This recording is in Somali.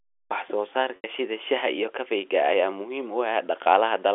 Wax soo saarka sida shaaha iyo kafeega ayaa muhiim u ah dhaqaalaha